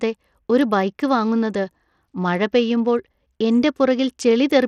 ഒരു ബൈക്ക് വാങ്ങുന്നത് മഴ പെയ്യുമ്പോൾ എന്‍റെ പുറകിൽ ചെളി